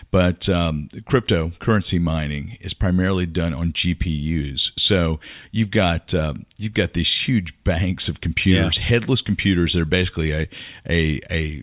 but um, cryptocurrency mining is primarily done on GPUs. So you've got um, you've got these huge banks of computers, yeah. headless computers that are basically a a a,